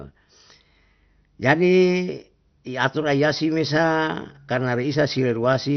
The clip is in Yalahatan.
Jadi, iatur ai yasin me sa karna reisa si ruasi